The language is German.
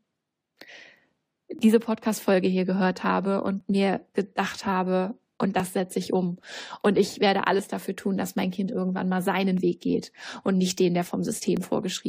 diese Podcast-Folge hier gehört habe und mir gedacht habe, und das setze ich um. Und ich werde alles dafür tun, dass mein Kind irgendwann mal seinen Weg geht und nicht den, der vom System vorgeschrieben